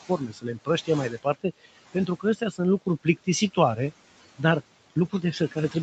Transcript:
platforme, să le împrăștie mai departe, pentru că astea sunt lucruri plictisitoare, dar lucruri despre care trebuie